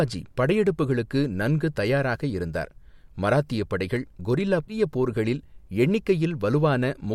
படையெடுப்புகளுக்கு நன்கு தயாராக இருந்தார், மராத்திய படைகள் கொரில்லா சிறிய போர்களில் எண்ணிக்கையில் வலுவான